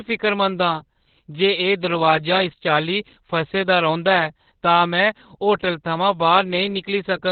फिकरमंद आं जे एह् दरोआजा इस चाल्ली फसे दा रौंह्‌दा ऐ तां में होटलै थमां बाह्‌‌र नेईं निकली सकङ।